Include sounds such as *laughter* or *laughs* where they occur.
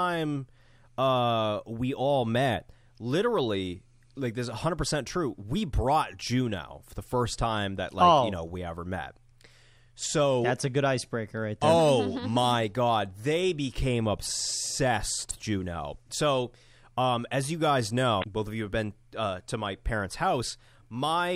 time uh, we all met, literally, like this is 100% true. We brought Juno for the first time that, like, oh. you know, we ever met. So that's a good icebreaker right there. Oh *laughs* mm-hmm. my God. They became obsessed with Juno. So, um, as you guys know, both of you have been uh, to my parents' house. My